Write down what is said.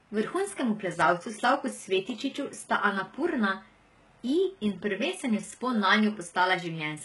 Vrhunskemu plezalcu Slavku Svetičiču sta Anapurna I in prvenstveni vzpon nanjo postala življenjski